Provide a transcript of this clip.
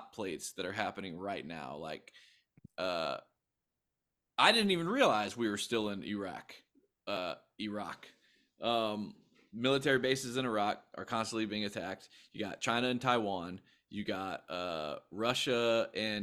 plates that are happening right now. Like, uh, I didn't even realize we were still in Iraq. Uh, Iraq. Um, military bases in Iraq are constantly being attacked. You got China and Taiwan. You got uh, Russia and